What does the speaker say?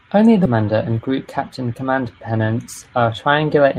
Only the commander and group captain command pennants are triangular in